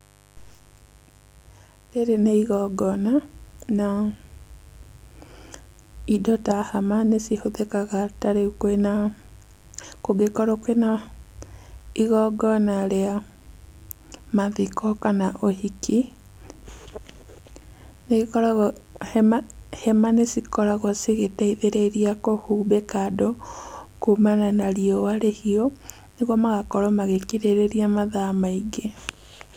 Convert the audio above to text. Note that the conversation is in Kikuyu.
Rĩrĩ nĩ igongona, na indo ta hama nĩcihũthĩkaga ta rĩu kwĩna, kũngĩkorwo kwĩna igongona rĩa mathiko kana ũhiki, nĩĩkoragwo, hema hema nĩcikoragwo cigĩteithĩrĩria kũhumbĩka andũ kuumana na riũa rĩhiũ nĩguo magakorwo magĩkirĩrĩria mathaa maingĩ.